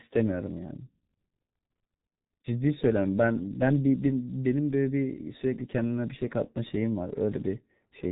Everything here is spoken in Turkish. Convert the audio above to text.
istemiyorum yani. Ciddi söylüyorum. Ben ben bir, bir- benim böyle bir sürekli kendime bir şey katma şeyim var. Öyle bir şey